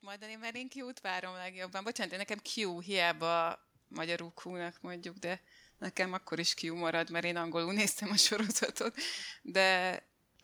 mondani, mert én Q-t várom legjobban. Bocsánat, de nekem Q hiába magyarul Q-nak mondjuk, de nekem akkor is kiú marad, mert én angolul néztem a sorozatot, de